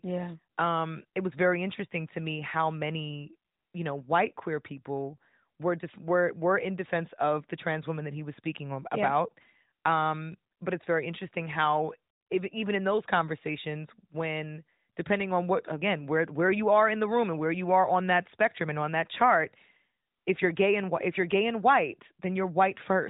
Yeah. Um, it was very interesting to me how many, you know, white queer people were def- were were in defense of the trans woman that he was speaking about. Yeah. Um, but it's very interesting how if, even in those conversations when depending on what again where where you are in the room and where you are on that spectrum and on that chart if you're gay and if you're gay and white then you're white first